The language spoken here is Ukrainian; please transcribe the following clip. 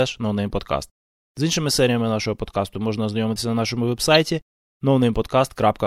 З іншими серіями нашого подкасту можна ознайомитися на нашому вебсайті novnamepodcast.org.